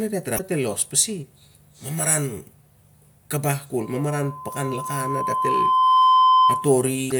na dat rak sat el los pasi, ep mamaran kabah kol, ep mamaran pakan lak ah kol. Atori, el